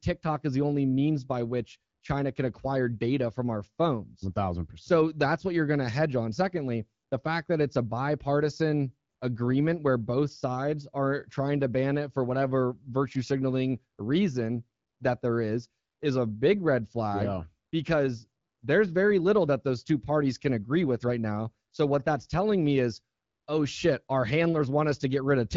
TikTok is the only means by which China can acquire data from our phones. 1000%. So that's what you're going to hedge on. Secondly, the fact that it's a bipartisan agreement where both sides are trying to ban it for whatever virtue signaling reason that there is is a big red flag yeah. because there's very little that those two parties can agree with right now. So what that's telling me is, oh shit, our handlers want us to get rid of